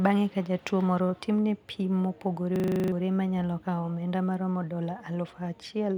bang`e ka jatuo moro otimne pim mopogore opogore ma nyalo kawo omenda maromo dola aluf achiel